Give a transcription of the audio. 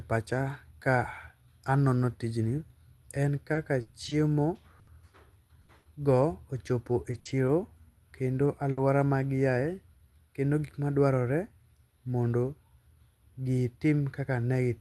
pacha kaneno tijni en kaka chiemogo ochopo e chiro kendo aluora ma giaye kendo gik madwarore mondo gitim kaka ne